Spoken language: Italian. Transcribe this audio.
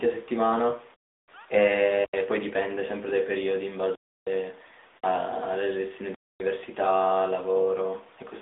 a settimana e poi dipende sempre dai periodi in base a- alle lezioni dell'università, lavoro e queste